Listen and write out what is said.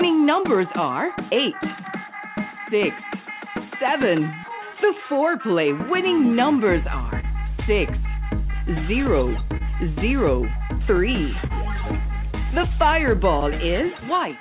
winning numbers are 8, 6, 7. The play winning numbers are 6, 0, 0, 3. The fireball is white.